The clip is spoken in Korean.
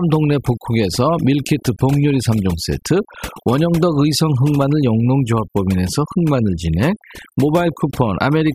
동네 복국에서 밀키트 복요리 3종 세트, 원형덕 의성 흑마늘 영농조합법인에서 흑마늘 진행, 모바일 쿠폰,